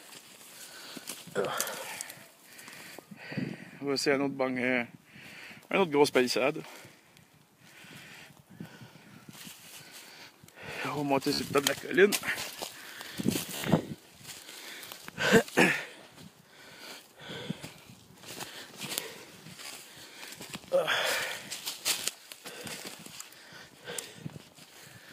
Ah. Voici un autre bang, hein. un autre grosse palissade. On va monter sur le top de la colline. Ah.